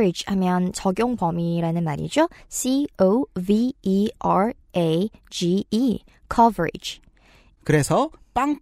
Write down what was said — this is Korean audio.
하면 적용 범위라는 말이죠. C O V E R A G E coverage. 그래서